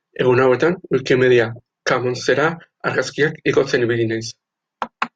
Egun hauetan Wikimedia Commonsera argazkiak igotzen ibili naiz.